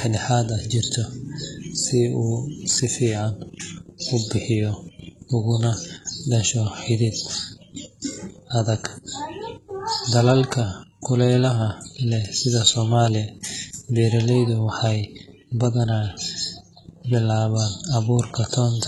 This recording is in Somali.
dhexdhexaad ah ay jirto, si uu si fiican u bixiyo ugana dhasho xidid adag. Dalalka kulaylaha leh sida Soomaaliya, beeraleydu waxay badanaa bilaabaan abuurka toonka